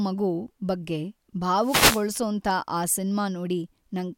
ಮಗು ಬಗ್ಗೆ ಭಾವುಕಗೊಳ್ಸೋಂಥ ಆ ಸಿನ್ಮಾ ನೋಡಿ ನಂಗ್‌